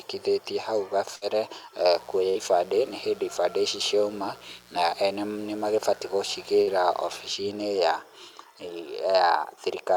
meyandĩkithĩtie hau gabere, kwoya ibandĩ nĩ hĩndĩ ibandĩ ici ciauma na ene nĩ magĩbatie gũcigĩra wabici-inĩ ya ya thirikari